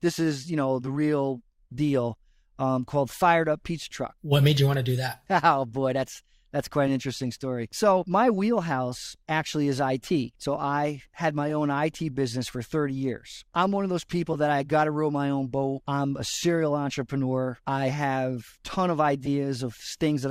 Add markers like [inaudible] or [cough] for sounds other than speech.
This is, you know, the real deal um, called Fired Up Pizza Truck. What made you want to do that? [laughs] Oh, boy, that's that's quite an interesting story. So, my wheelhouse actually is IT. So, I had my own IT business for 30 years. I'm one of those people that I got to row my own boat. I'm a serial entrepreneur. I have ton of ideas of things that